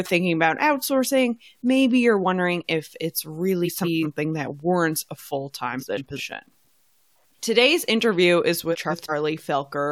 thinking about outsourcing. Maybe you're wondering if it's really something that warrants a full time position. Today's interview is with Charlie Felker,